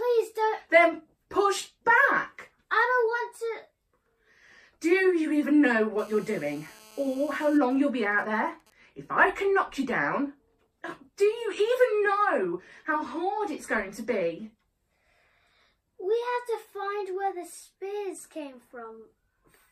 please don't. Then push back. I don't want to. Do you even know what you're doing or how long you'll be out there? If I can knock you down, do you even know how hard it's going to be? We have to find where the spears came from,